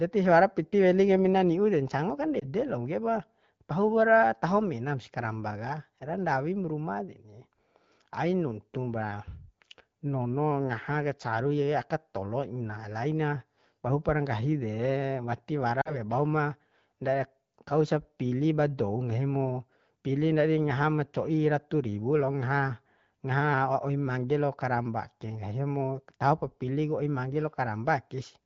De tisa wara piti weli kaim mina ni'u de ncango kandede lo ngge'e pa pahupara taho menap sih karamba ka ra ndawim ruma deni ain nuntu nono ngaha ka caru ja kai aka tolo ina laina pahupara nggahi de wati wara bauma kausa pili ba dou ngahi mu pili ndadi ngaha ma coi ratu riwu lao ngaha ngaha oi mangge lo karamba ke nggahimu tahopu pili ku oi mangge karamba kesi